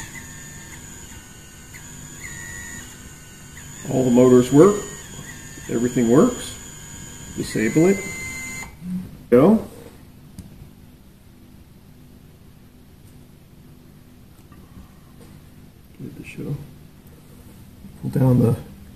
All the motors work. Everything works. Disable it. Go. show. Pull down the